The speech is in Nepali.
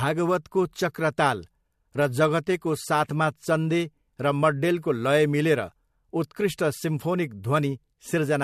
भागवतको चक्रताल र जगतेको साथमा चन्दे र मड्डेलको लय मिलेर उत्कृष्ट सिम्फोनिक ध्वनि सिर्जना